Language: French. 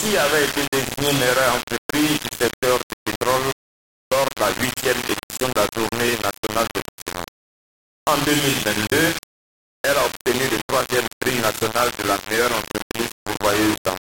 avait été désignée meilleure entreprise du secteur du pétrole lors de la huitième édition de la Journée nationale de l'excellence. En 2022, elle a obtenu le troisième prix national de la meilleure entreprise pourvoyeuse